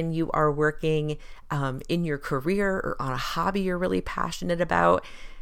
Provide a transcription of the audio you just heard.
you are working um, in your career or on a hobby you're really passionate about,